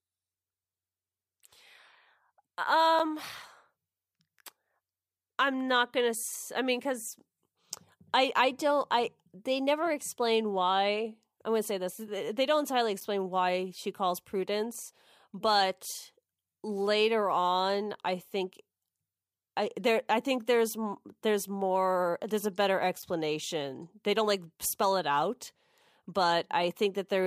Um, I'm not gonna. I mean, because I I don't I they never explain why. I'm going to say this. They don't entirely explain why she calls Prudence, but later on, I think I there I think there's there's more there's a better explanation. They don't like spell it out, but I think that there